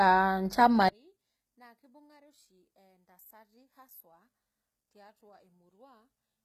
uh nchamai naa kibung'are oshi entasati haswa tiatua emurua